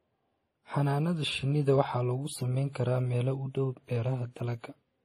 Xannaanada shinnida waxaa lagu samayn karaa meel u dhow beeraha dalagga.